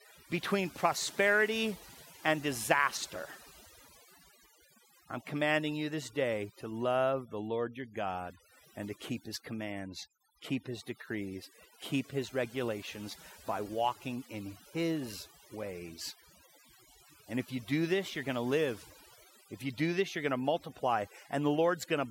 between prosperity and disaster. I'm commanding you this day to love the Lord your God and to keep his commands, keep his decrees, keep his regulations by walking in his ways. And if you do this, you're going to live. If you do this, you're going to multiply, and the Lord's going to